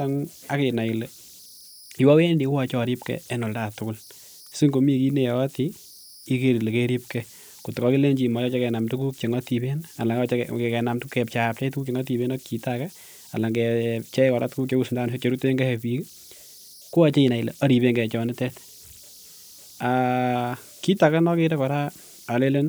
bortong'ung ak inai ile yuu awendii koyoche oribgee en olda aketugul si ngomii kiy neyooti iker ile keribgee kotko kokilenji moyoche kenam tuguk cheng'otiben ih anan moyoche kenam kepcheapchei tuguk cheng'otiben ak chito age anan ngepchei kora tuguk cheu sindanusiek cherutengee biik ih koyoche kora inai ile aribengee chonitet um kit age nokere kora olenen